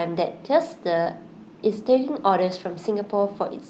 time that Tesla is taking orders from Singapore for its